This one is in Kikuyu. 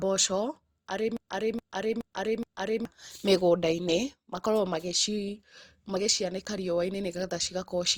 mboco, arĩmi mĩgũnda-inĩ, makoragwo magĩcianĩka riũa-inĩ nĩgetha cigakorwo